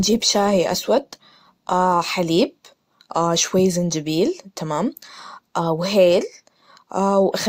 بنجيب شاهي أسود حليب شوي زنجبيل, تمام؟ وهيل, وأخليه